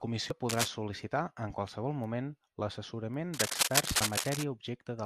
comissió podrà sol·licitar, en qualsevol moment, l'assessorament d'experts la matèria objecte de